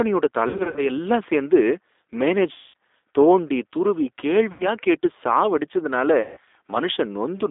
கம்பெனியோட தலைவருங்க எல்லாம் சேர்ந்து மேனேஜர தோண்டித் துருவி கேள்வியா கேட்டு சாவடிச்சதுனால மனுஷன் நொந்து